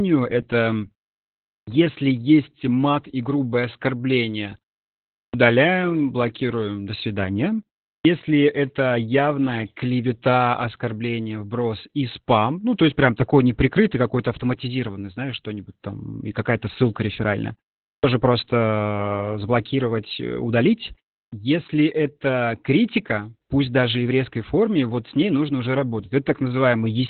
Это если есть мат и грубое оскорбление, удаляем, блокируем, до свидания. Если это явная клевета, оскорбление, вброс и спам, ну, то есть прям такой неприкрытый, какой-то автоматизированный, знаешь, что-нибудь там, и какая-то ссылка реферальная, тоже просто э, заблокировать, э, удалить. Если это критика, пусть даже и в резкой форме, вот с ней нужно уже работать. Это так называемый